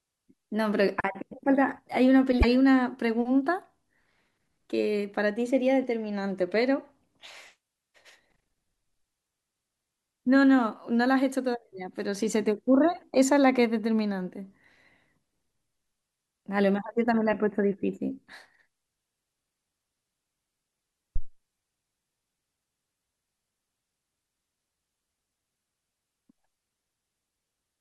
No, pero a ti te falta- hay una peli- hay una pregunta que para ti sería determinante, pero no, no, no la has hecho todavía, pero si se te ocurre, esa es la que es determinante. A lo mejor yo también la he puesto difícil.